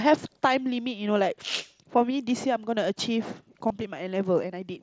have time limit you know like for me this year I'm gonna achieve complete my N-level and I did